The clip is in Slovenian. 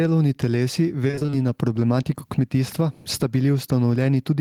delovni telesi, vezani na problematiko kmetijstva, sta bili ustanovljeni tudi